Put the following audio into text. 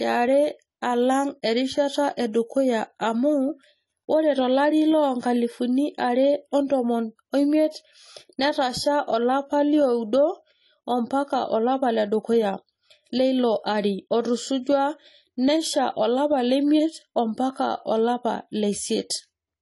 yare alang erishata edukuya amuu ore tolari loo nkalifuni are otomon omiet netasha tolapa lioudo ampaka olapa ledukuya leilo ari otusujua nesha olapa lemiet ampaka olapa leisiet.